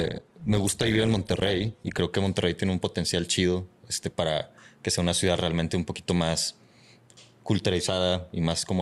me gusta vivir en Monterrey y creo que Monterrey tiene un potencial chido este, para que sea una ciudad realmente un poquito más culturalizada y más como